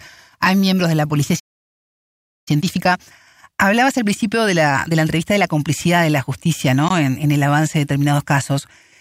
hay miembros de la policía científica. Hablabas al principio de la, de la entrevista de la complicidad de la justicia, ¿no? En, el avance de determinados casos.